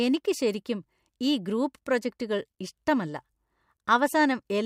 എനിക്ക് ശരിക്കും ഈ ഗ്രൂപ്പ് പ്രോജക്റ്റുകൾ ഇഷ്ടമല്ല, അവസാനം